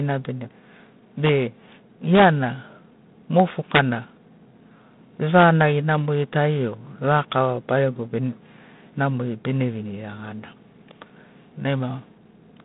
bene gora, be gia na mo fuka na vevaga nagi namori tari o vevaga kava barego e namori bene vinira gana. Naima